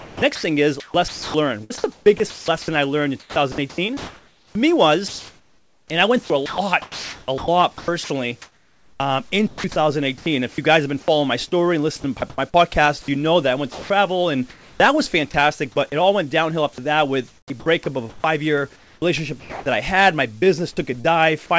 next thing is lessons learned. What's the biggest lesson I learned in 2018? For me was, and I went through a lot, a lot personally um, in 2018. If you guys have been following my story and listening to my podcast, you know that I went to travel and that was fantastic, but it all went downhill after that with a breakup of a five year relationship that I had. My business took a dive,